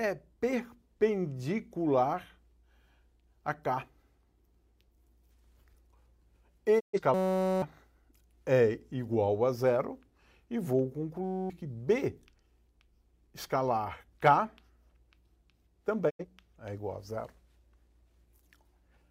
é perpendicular a K. E escalar é igual a zero e vou concluir que B escalar K também é igual a zero.